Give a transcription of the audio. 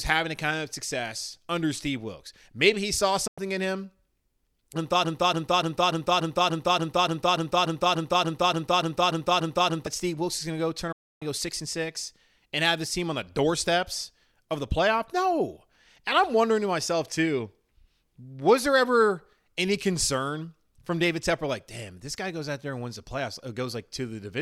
having a kind of success under Steve Wilks. Maybe he saw something in him and thought that Steve Wilks is going to go turn and go six and six and have this team on the doorsteps of the playoff? No. And I'm wondering to myself, too, was there ever any concern from David Tepper, like, damn, this guy goes out there and wins the playoffs, uh, goes like to the